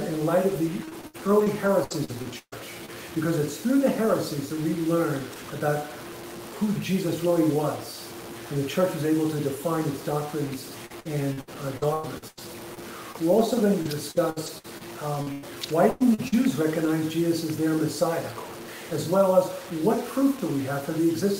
in light of the early heresies of the church, because it's through the heresies that we learn about who Jesus really was, and the church was able to define its doctrines and uh, dogmas. We're also going to discuss um, why didn't the Jews recognize Jesus as their Messiah, as well as what proof do we have for the existence